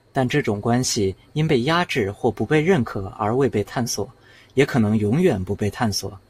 但这种关系因被压制或不被认可而未被探索，也可能永远不被探索。